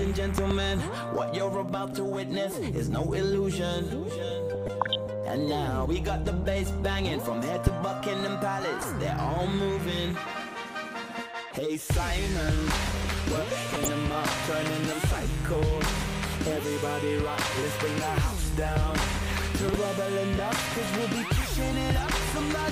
and gentlemen, what you're about to witness is no illusion. And now we got the bass banging from here to Buckingham Palace. They're all moving. Hey Simon, working them up, turning them psycho. Everybody rock, let's bring the house down. To rubble and dust, cause we'll be pushing it up some